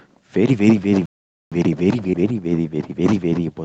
very very very very very very very very very very very very